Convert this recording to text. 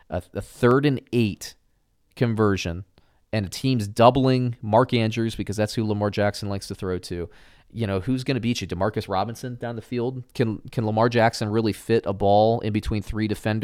a, a third and eight conversion – and a team's doubling Mark Andrews because that's who Lamar Jackson likes to throw to, you know, who's going to beat you? Demarcus Robinson down the field? Can can Lamar Jackson really fit a ball in between three